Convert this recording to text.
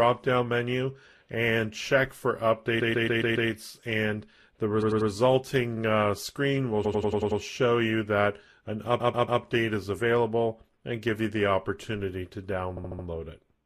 drop-down menu and check for updates, and the resulting uh, screen will show you that an update is available and give you the opportunity to download it.